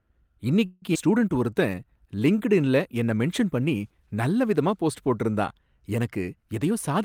இன்னிக்கு ஸ்டூடண்ட் ஒருத்தன் லிங்க்டுஇன்ல என்னை மென்ஷன் பண்ணி நல்ல விதமா போஸ்ட் போட்டிருந்தான், எனக்கு எதையோ சாதிச்ச